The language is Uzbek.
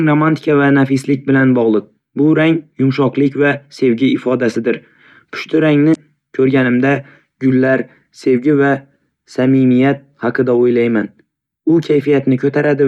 romantika va nafislik bilan bog‘liq. Bu rang yumshoqlik va sevgi ifodasidir. Pushti rangni ko‘rganimda gullar, sevgi va samimiyat haqida o‘ylayman. U kayfiyatni ko‘taradi